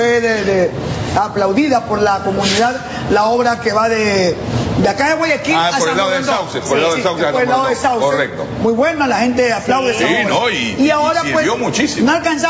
fue aplaudida por la comunidad, la obra que va de, acá de Guayaquil ah, a por, el lado por el lado de Sauce. por el lado de Sauce. Correcto muy buena, la gente aplaude sí. No, y, y, ahora pues muchísimo. no alcanzábamos